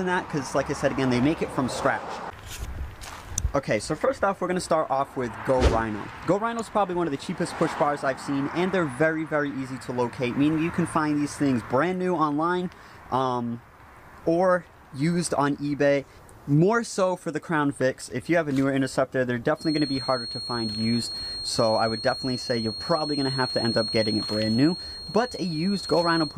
that, because like I said again, they make it from scratch. Okay, so first off, we're going to start off with Go Rhino. Go Rhino is probably one of the cheapest push bars I've seen, and they're very, very easy to locate, meaning you can find these things brand new online um, or used on eBay. More so for the Crown Vics. If you have a newer Interceptor, they're definitely going to be harder to find used, so I would definitely say you're probably going to have to end up getting it brand new. But a used Go Rhino push